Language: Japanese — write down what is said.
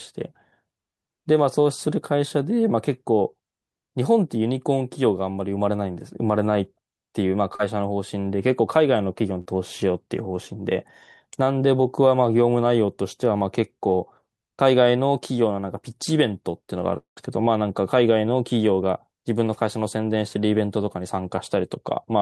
して、で、まあ、投資する会社で、まあ、結構、日本ってユニコーン企業があんまり生まれないんです。生まれないっていう、まあ会社の方針で、結構海外の企業に投資しようっていう方針で、なんで僕はまあ業務内容としては、まあ結構、海外の企業のなんかピッチイベントっていうのがあるけど、まあなんか海外の企業が自分の会社の宣伝してるイベントとかに参加したりとか、ま